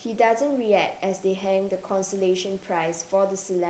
he doesn't react as they hang the consolation prize for the